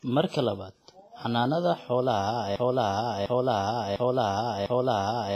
Marka labaad, xanaanada xoolaha ayaa